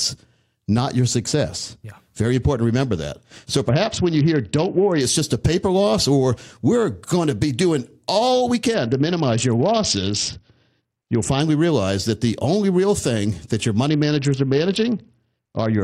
not your success. Yeah. Very important to remember that. So perhaps when you hear, don't worry, it's just a paper loss, or we're going to be doing all we can to minimize your losses, you'll finally realize that the only real thing that your money managers are managing are your